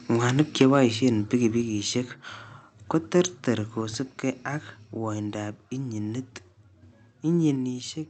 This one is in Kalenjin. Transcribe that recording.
Mwanik cheboishen pikipikisiek, koterter kosibge ak woindab inyinit, inyinisiek